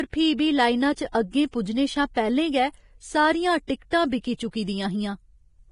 फ्ही बी लाइना च अग्गें पुज्जने शा पैह्लें गै सारियां टिकटां बिकी चुकी दियां हियां।